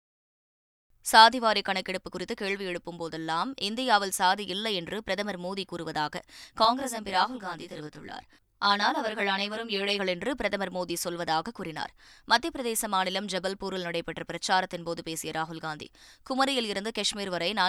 சாதிவாரி கணக்கெடுப்பு குறித்து கேள்வி எழுப்பும் போதெல்லாம் இந்தியாவில் சாதி இல்லை என்று பிரதமர் மோடி கூறுவதாக காங்கிரஸ் எம்பி ராகுல்காந்தி தெரிவித்துள்ளார் ஆனால் அவர்கள் அனைவரும் ஏழைகள் என்று பிரதமர் மோடி சொல்வதாக கூறினார் மத்திய பிரதேச மாநிலம் ஜபல்பூரில் நடைபெற்ற பிரச்சாரத்தின் போது பேசிய ராகுல்காந்தி குமரியில் இருந்து காஷ்மீர் வரை